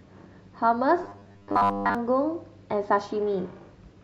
Hummus Tom Yam Goong and Sashimi